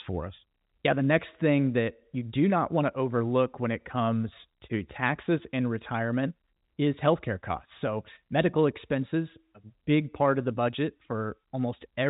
for us. Yeah, the next thing that you do not want to overlook when it comes to taxes and retirement is healthcare costs. So, medical expenses, a big part of the budget for almost